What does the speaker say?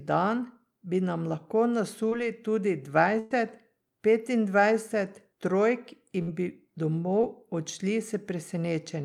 dan, bi nam lahko nasuli tudi dvajset, petindvajset trojk in bi domov odšli s presenečenjem.